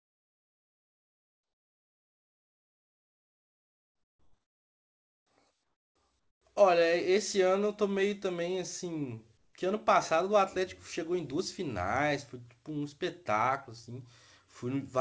Olha, esse ano eu tô meio também assim. Que ano passado o Atlético chegou em duas finais, foi tipo um espetáculo, assim. Fui em